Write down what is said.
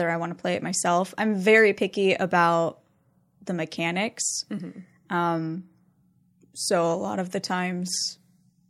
I want to play it myself. I'm very picky about the mechanics. Mm-hmm. Um, so a lot of the times,